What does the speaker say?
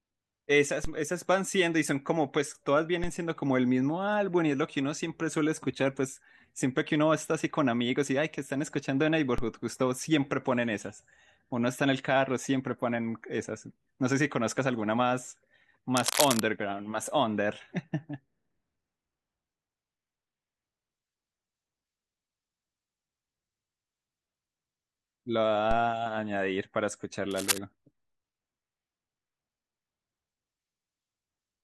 Esas, esas van siendo y son como, pues todas vienen siendo como el mismo álbum y es lo que uno siempre suele escuchar, pues siempre que uno está así con amigos y, ay, que están escuchando de Neighborhood, justo siempre ponen esas. Uno está en el carro, siempre ponen esas. No sé si conozcas alguna más, más underground, más under. Lo voy a añadir para escucharla luego.